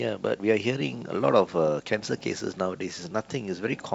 ya but we are hearing a lot of uh cancer cases nowadays it's nothing it's very